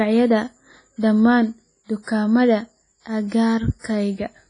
magacyada dhammaan dukaamada agagaarkayga